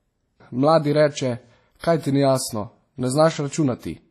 Mladi reče, kaj ti ni jasno, ne znaš računati?